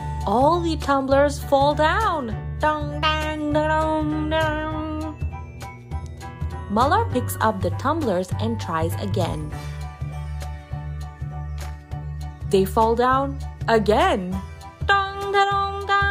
all the tumblers fall down. Dun, dun, dun, Malar picks up the tumblers and tries again. They fall down again.